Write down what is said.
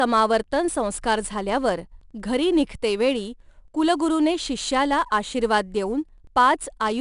समावर्तन संस्कार झाल्यावर घरी निघतेवेळी कुलगुरुने शिष्याला आशीर्वाद देऊन पाच